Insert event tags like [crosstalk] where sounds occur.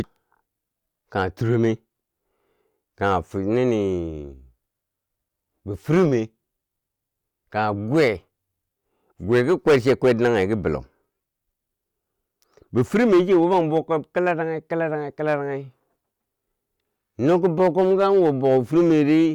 [hesitation] kaghe turome kanghe fur nini bi firume kanghe gwe, gwe ki kwer che kwer nanghe ki bulom, bifirumero me chia wuban buwak ko laranghi kilaranghi, kilaranghi, no ko bou kom ki kan wob buwak bifuromek ri